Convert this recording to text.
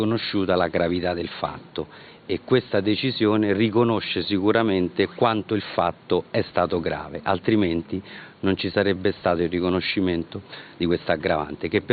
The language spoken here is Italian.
riconosciuta la gravità del fatto e questa decisione riconosce sicuramente quanto il fatto è stato grave, altrimenti non ci sarebbe stato il riconoscimento di questa aggravante che per